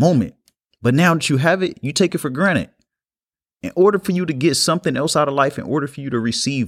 moment? But now that you have it, you take it for granted. In order for you to get something else out of life, in order for you to receive